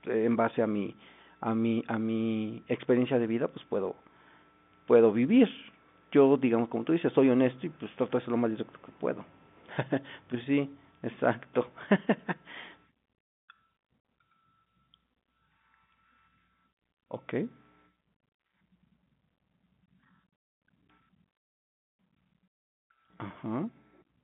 eh, en base a mi, a mi, a mi experiencia de vida, pues puedo puedo vivir. Yo, digamos, como tú dices, soy honesto y pues trato de ser lo más directo que puedo. pues sí, exacto. Ok. Ajá.